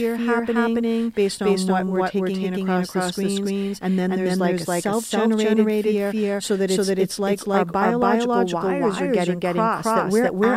fear happening based on what we're taking in across the screens and then there's like a self-generated fear so that it's it's like our biological wires are getting crossed that we're